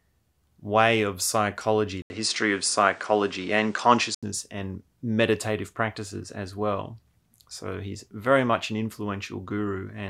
way of psychology, the history of psychology and consciousness and meditative practices as well. So he's very much an influential guru,